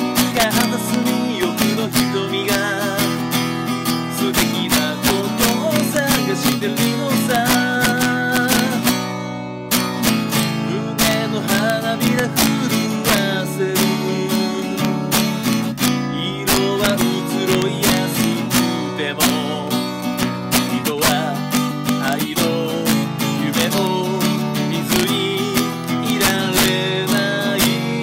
片隅に欲の瞳が素敵なことを探してる